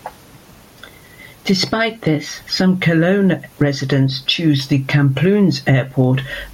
Despite this, some Kelowna residents choose the Kamloops Airport